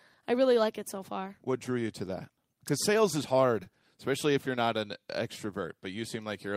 I really like it so far. What drew you to that? Because sales is hard especially if you're not an extrovert. But you seem like you're a